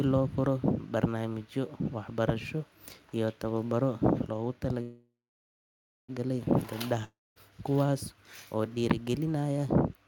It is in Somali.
kuwas oo dira galinaya